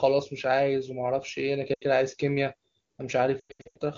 خلاص مش عايز وما اعرفش ايه انا كده كده عايز كيمياء انا مش عارف ايه فقلت لك